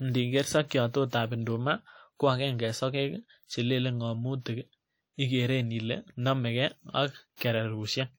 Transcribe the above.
ndiker sokyot tot ab induma ko agenge en soket kii chelelen ngomutik ikeren ile nomegee ak kererushek